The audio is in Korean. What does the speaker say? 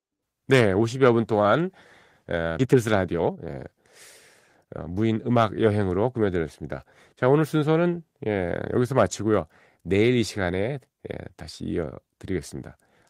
네, 50여 분 동안 에, 비틀스 라디오 예, 어, 무인 음악 여행으로 꾸며드렸습니다. 자, 오늘 순서는 예, 여기서 마치고요. 내일 이 시간에 예, 다시 이어드리겠습니다.